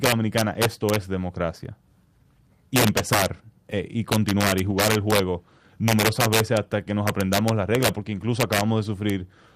Dominicana esto es democracia. Y empezar eh, y continuar y jugar el juego numerosas veces hasta que nos aprendamos la regla, porque incluso acabamos de sufrir